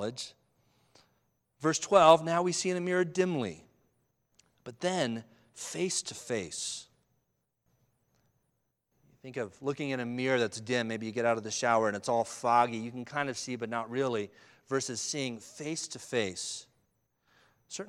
knowledge. Verse 12, now we see in a mirror dimly, but then face to face. Think of looking in a mirror that's dim. Maybe you get out of the shower and it's all foggy. You can kind of see, but not really, versus seeing face to face. Certainly,